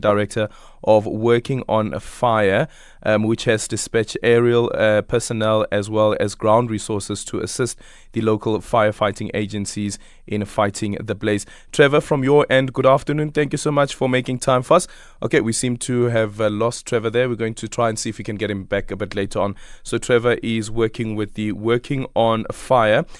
Director of Working on Fire, um, which has dispatched aerial uh, personnel as well as ground resources to assist the local firefighting agencies in fighting the blaze. Trevor, from your end, good afternoon. Thank you so much for making time for us. Okay, we seem to have uh, lost Trevor there. We're going to try and see if we can get him back a bit later on. So, Trevor, is working with the Working on Fire.